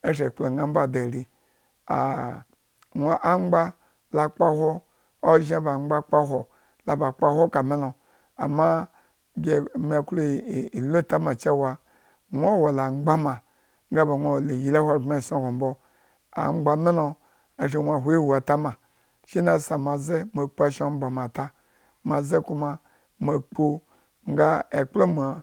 Ashri ekploñaa mbo di ari, ah angba la kpohwo. ozhen ba angba kpohwo, la ba kpohwo ka milo, amma gi e me lu tama cewa nwo wo la angba ma, nga ba nwo wolaiyli ahogbren esson gno mbo, angba milo la shri nwo hwo ewu tama, shina yasa mazekpu shan omba mo ta moze kuma mo kpu nga ekpla ma